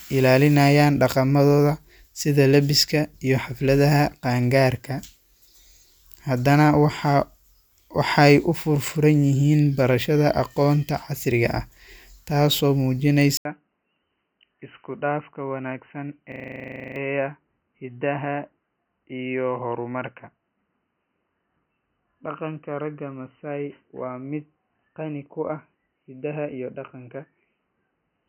ilaalinayaan dhaqamadooda sida lebiska iyo xafladaha qaan-gaarka, haddana waxaay waxay u furfuran yihiin barashada aqoonta casriga ah, taasoo muujinaysa isku dhafka wanaagsan dhexeeya hiddaha iyo horumarka daqanka raga Masai wa mid qani ku ah hidaha iyo danka .